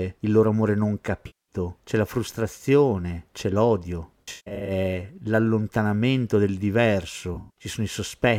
il loro amore non capito, c'è la frustrazione, c'è l'odio, c'è l'allontanamento del diverso, ci sono i